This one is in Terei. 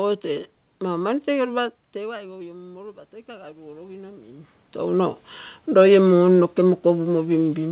te maumani tege lopa togo aigou iomummolo lopa toi kagai lugologino min. Touno loie moni noko mokopumo